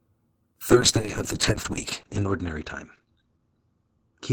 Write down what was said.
Thursday of the 10th week in Ordinary Time. Keep